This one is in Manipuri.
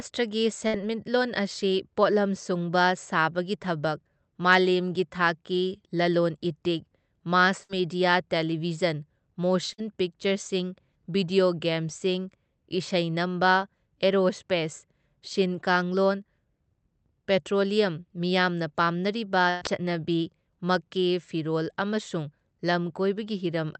ꯁꯦꯟꯃꯤꯠꯂꯣꯟ ꯑꯁꯤ ꯄꯣꯠꯂꯝ ꯁꯨꯡꯕ ꯁꯥꯕꯒꯤ ꯊꯕꯛ, ꯃꯥꯂꯦꯝꯒꯤ ꯊꯥꯛꯀꯤ ꯂꯂꯣꯟ ꯏꯇꯤꯛ, ꯃꯥꯁ ꯃꯦꯗꯤꯌꯥ ꯇꯦꯂꯤꯚꯤꯖꯟ, ꯃꯣꯁꯟ ꯄꯤꯛꯆꯔꯁꯤꯡ, ꯚꯤꯗ꯭ꯌꯣ ꯒꯦꯝꯁꯤꯡ, ꯏꯁꯩ ꯅꯝꯕ, ꯑꯦꯔꯣꯁ꯭ꯄꯦꯁ, ꯁꯤꯟ ꯀꯥꯡꯂꯣꯟ, ꯄꯦꯇ꯭ꯔꯣꯂ꯭ꯌꯝ, ꯃꯤꯌꯥꯝꯅ ꯄꯥꯝꯅꯔꯤꯕ ꯆꯠꯅꯕꯤ ꯃꯀꯦ, ꯐꯤꯔꯣꯜ ꯑꯃꯁꯨꯡ ꯂꯝꯀꯣꯏꯕꯒꯤ ꯍꯤꯔꯝ